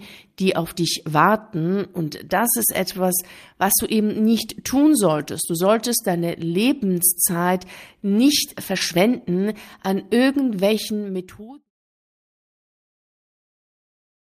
die auf dich warten. Und das ist etwas, was du eben nicht tun solltest. Du solltest deine Lebenszeit nicht verschwenden an irgendwelchen Methoden, an irgendwelchen physischen